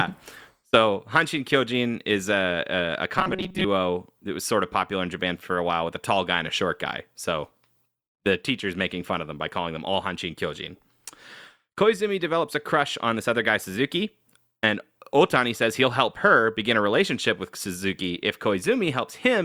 so Hanshin Kyojin is a, a, a comedy duo that was sort of popular in Japan for a while with a tall guy and a short guy. So the teacher's making fun of them by calling them all Hanshin Kyojin. Koizumi develops a crush on this other guy Suzuki, and Otani says he'll help her begin a relationship with Suzuki if Koizumi helps him